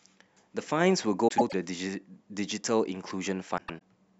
the fines will go to the digital inclusion fund